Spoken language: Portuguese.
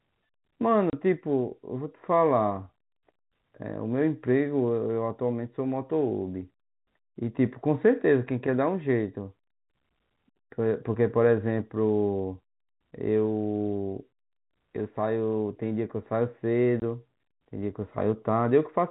Mano, tipo, eu vou te falar. É, o meu emprego, eu atualmente sou motoboy. E, tipo, com certeza, quem quer dar um jeito. Por- Porque, por exemplo, eu, eu saio. Tem dia que eu saio cedo, tem dia que eu saio tarde. Eu que faço